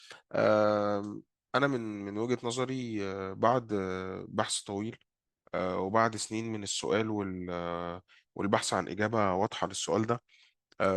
أه انا من من وجهة نظري آه، بعد آه، بحث طويل أه وبعد سنين من السؤال وال آه، والبحث عن إجابة واضحة للسؤال ده